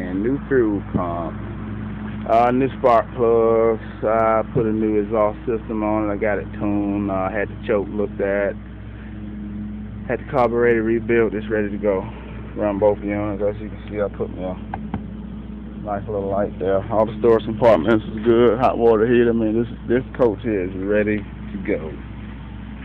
new fuel pump. Uh, new spark plugs. I put a new exhaust system on. it. I got it tuned. I uh, had the choke looked at. Had the carburetor rebuilt. It's ready to go. Run both units. As you can see, I put me nice little light there. All the storage compartments is good. Hot water heater. I mean, this this coach here is ready to go.